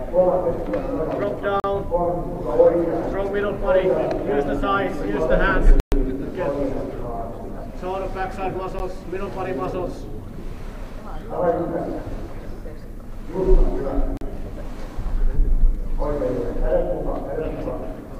Drop down, Strong middle body, use the sides, use the hands, get shoulder, backside muscles, middle body muscles